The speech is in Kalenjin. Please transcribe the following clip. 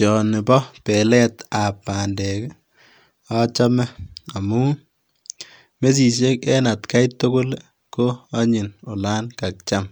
boo belet ab bandek ochome amun mesisiek en atkaitugul ko onyiny olon kakiam